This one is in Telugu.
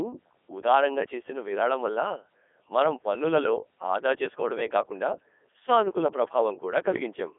ఉదారంగా చేసిన విరాళం వల్ల మనం పన్నులలో ఆదా చేస్కోవడమే కాకుండా సానుకూల ప్రభావం కూడా కలిగించాం!